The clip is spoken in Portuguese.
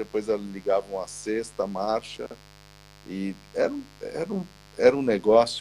depois ela ligava uma sexta marcha. E era, era, um, era um negócio